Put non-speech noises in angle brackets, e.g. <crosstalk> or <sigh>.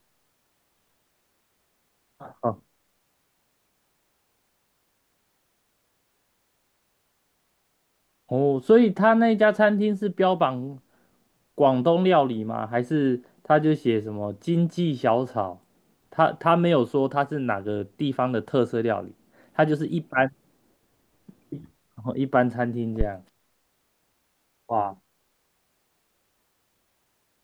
哦，哦，所以他那家餐厅是标榜广东料理吗？还是他就写什么经济小炒？他他没有说他是哪个地方的特色料理，他就是一般 <laughs> 一般餐厅这样。哇，